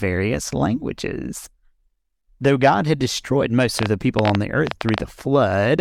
various languages. Though God had destroyed most of the people on the earth through the flood,